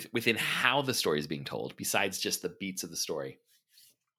within how the story is being told, besides just the beats of the story,